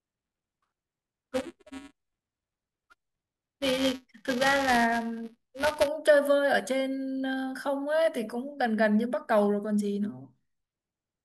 thì thực ra là nó cũng chơi vơi ở trên ờ, không ấy thì cũng gần gần như Bắc Cầu rồi còn gì nữa